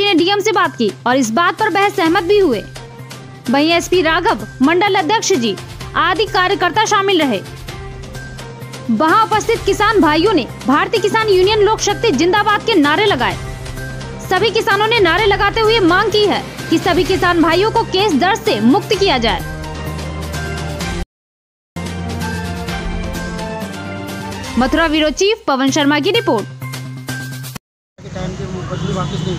ने डीएम से बात की और इस बात पर बहस सहमत भी हुए वहीं एसपी राघव मंडल अध्यक्ष जी आदि कार्यकर्ता शामिल रहे वहाँ उपस्थित किसान भाइयों ने भारतीय किसान यूनियन लोक शक्ति जिंदाबाद के नारे लगाए सभी किसानों ने नारे लगाते हुए मांग की है कि सभी किसान भाइयों को केस दर्ज से मुक्त किया जाए मथुरा ब्यूरो चीफ पवन शर्मा की रिपोर्ट टाइम पे वापस नहीं